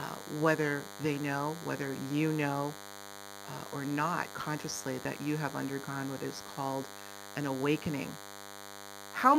uh, whether they know, whether you know uh, or not consciously that you have undergone what is called an awakening. How